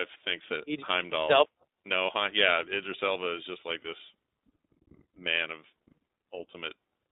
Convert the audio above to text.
thinks that he, Heimdall. Idris no, he, yeah, Idris Elba is just like this man of ultimate